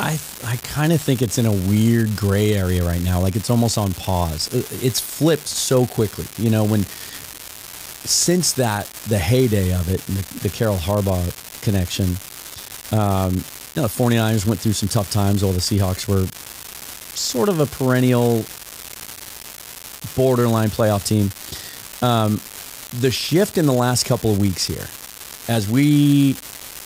I I kind of think it's in a weird gray area right now. Like it's almost on pause. Uh, it's flipped so quickly. You know, when since that the heyday of it and the, the Carroll Harbaugh connection, um, you know, the 49ers went through some tough times while the Seahawks were sort of a perennial borderline playoff team. Um, the shift in the last couple of weeks here, as we